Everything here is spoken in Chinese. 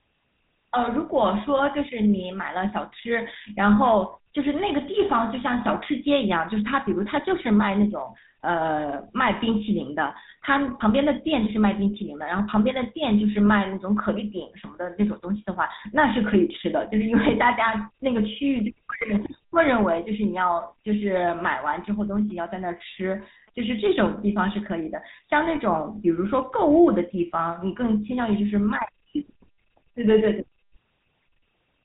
呃，如果说就是你买了小吃，然后就是那个地方就像小吃街一样，就是它，比如它就是卖那种呃卖冰淇淋的，它旁边的店就是卖冰淇淋的，然后旁边的店就是卖那种可丽饼什么的那种东西的话，那是可以吃的，就是因为大家那个区域就默认默认为就是你要就是买完之后东西要在那儿吃，就是这种地方是可以的。像那种比如说购物的地方，你更倾向于就是卖，对对对对。